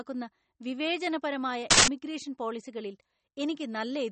വിവേചനപരമായ immigration പോളിസികളിൽ എനിക്ക് നല്ല